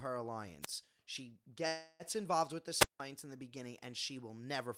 her alliance. She gets involved with this alliance in the beginning and she will never